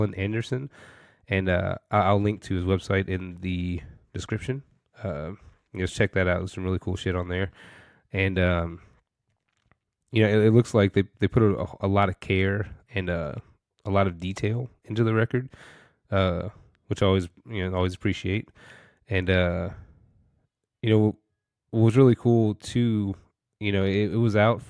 Anderson, and uh, I'll link to his website in the description just check that out. There's some really cool shit on there, and um, you know, it, it, looks like they they put a, a lot of care and uh, a lot of detail into the record, uh, which I always you know always appreciate, and uh, you know, what was really cool too. You know, it, it was out